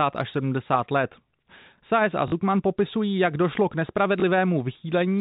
až 70 let. Saez a Zuckman popisují, jak došlo k nespravedlivému vychýlení,